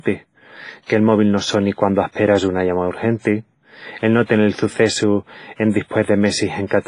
que'l mobi no soni quandu asperas una llamá urgenti; el no tenel çucessu endispués de mesis en cata